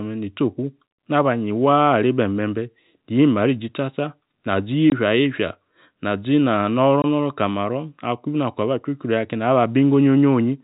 me ni tsi oku naba ayi waa are ibi embembe iyi maro iji tsatsa na azi yiefya yiefya na azi noro noro kali maro̱ even akung aba chru o chru ya kini aba bi inggo onyi onyi onyi